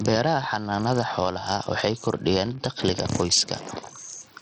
Beeraha Xannaanada Xoolaha waxay kordhiyaan dakhliga qoyska.